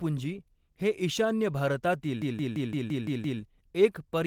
चेरापुंजी हे ईशान्य भारतातील एक